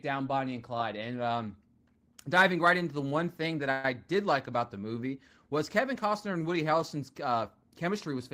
down Bonnie and Clyde. And um, diving right into the one thing that I did like about the movie was Kevin Costner and Woody Harrelson's uh, chemistry was